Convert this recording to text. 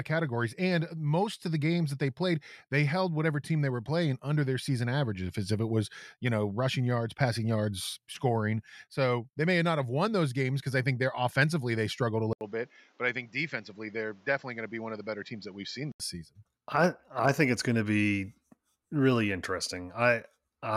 of categories and most of the games that they played they held whatever team they were playing under their season average if as if it was, you know, rushing yards, passing yards, scoring. So they may not have won those games because I think they're offensively they struggled a little bit, but I think defensively they're definitely going to be one of the better teams that we've seen this season. I I think it's going to be really interesting. I